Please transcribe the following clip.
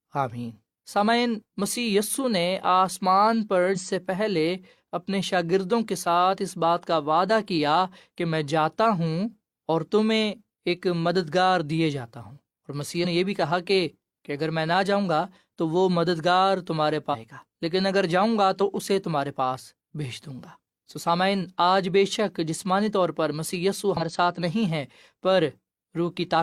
آمین سامعین مسیح یسو نے آسمان پر سے پہلے اپنے شاگردوں کے ساتھ اس بات کا وعدہ کیا کہ میں جاتا ہوں اور تمہیں ایک مددگار دیے جاتا ہوں اور مسی نے یہ بھی کہا کہ کہ اگر میں نہ جاؤں گا تو وہ مددگار تمہارے آئے گا لیکن اگر جاؤں گا تو اسے تمہارے پاس بھیج دوں گا سو سامعین آج بے شک جسمانی طور پر مسی یسو ساتھ نہیں ہیں پر روح کی